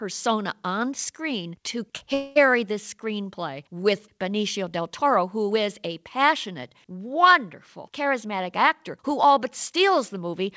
persona on screen to carry this screenplay with Benicio del Toro, who is a passionate, wonderful, charismatic actor who all but steals the movie